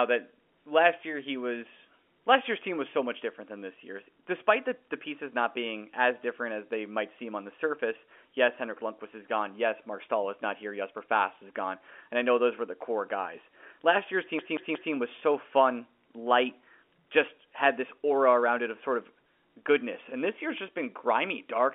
that last year he was last year's team was so much different than this year's. Despite the, the pieces not being as different as they might seem on the surface, yes, Henrik Lundqvist is gone. Yes, Marc Staal is not here. Jesper Fast is gone. And I know those were the core guys. Last year's team was so fun, light, just had this aura around it of sort of goodness. And this year's just been grimy darkness